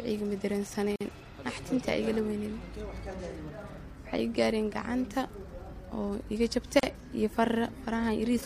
igama dareensaneen naxtintaa igala weyneed waxay i gaareen gacanta oo iga jabta iyo farahan iriiska